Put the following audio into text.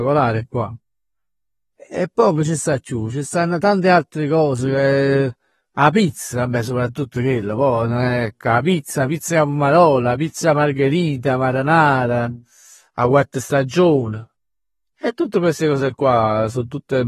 spettacolare qua. E poj che c' sta chiù? Ci stanno tante altre cose che, 'a pizza. Beh soprattutto chell, pò ecco, 'a pizz, 'a pizz cu 'a pummarol, 'a pizza margherita, marenar, 'a quatt stagion e tutte queste cose qua so tutte